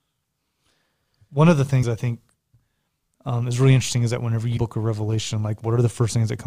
One of the things I think um, is really interesting is that whenever you Book of Revelation, like what are the first things that come